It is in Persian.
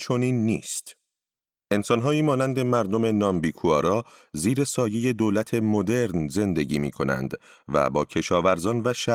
چنین نیست. انسانهایی مانند مردم نامبیکوارا زیر سایه دولت مدرن زندگی می کنند و با کشاورزان و